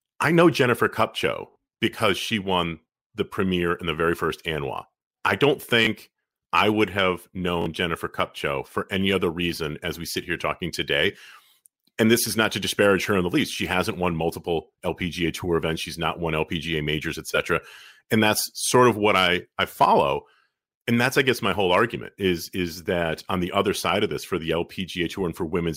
I know Jennifer Kupcho because she won the premiere and the very first ANWA. I don't think I would have known Jennifer Kupcho for any other reason as we sit here talking today. And this is not to disparage her in the least. She hasn't won multiple LPGA tour events. She's not won LPGA majors, etc and that's sort of what I I follow. And that's, I guess, my whole argument is is that on the other side of this, for the LPGA tour and for women's